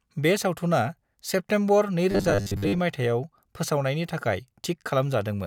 बे सावथुना सेप्टेम्बर 2014 मायथाइयाव फोसावनायनि थाखाय थिख खालामजादोंमोन।